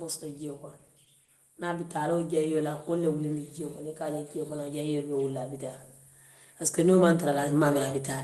soto jio kono niŋ a be taa laa ala wo jayiolu a ka wolu le wulindi jio kono i ka a je jio kono jayiolu a be taa, parisek niŋ wolu maŋ a la maŋ a miira a be taade.